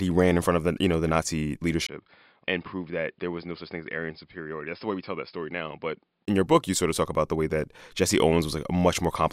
he ran in front of the you know the Nazi leadership and proved that there was no such thing as Aryan superiority. That's the way we tell that story now. But in your book, you sort of talk about the way that Jesse Owens was like a much more